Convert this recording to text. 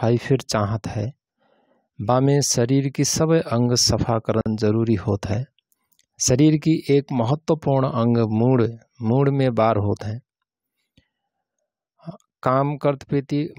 फिर चांँहत हय । बामे शरीरकी सबेैअंग सफा करन जरुरी होत हय । शरीर की एक महत्वपूर्ण अंग मुण हय, मूणमे बार होत हयं । काम करतपेती